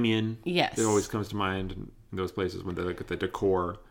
They're, yes, it always comes to mind in those places when they look at the decor.